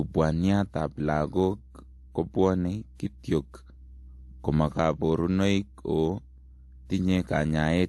Lubwaniat ab lagok kobwone kitiok koma kaborunoik oo tinye kanyaeet